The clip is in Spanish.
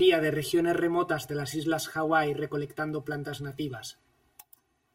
de regiones remotas de las islas Hawái recolectando plantas nativas.